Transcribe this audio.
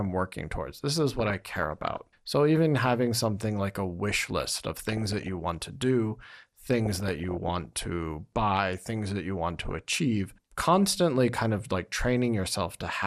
I'm working towards. This is what I care about. So even having something like a wish list of things that you want to do, things that you want to buy, things that you want to achieve, constantly kind of like training yourself to